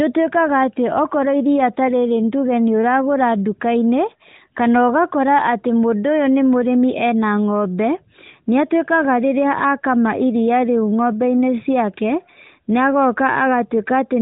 ũtwĩkaga atĩ, okorwo iria ta rĩrĩ nĩ ũragũra nduka-inĩ, kana ũgakora atĩ mũndũ ũyũ nĩ mũrĩmi ena ngombe, nĩ atwĩkaga rĩrĩa akama iria rĩu ngombe-inĩ ciake, na agoka agatwĩka atĩ